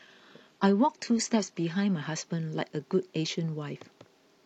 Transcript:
I walk two steps behind my husband like a good Asian wife